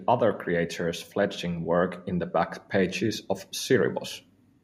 other creators' fledgling work in the back pages of "Cerebus".